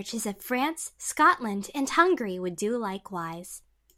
churches of France, Scotland, and Hungary would do likewise.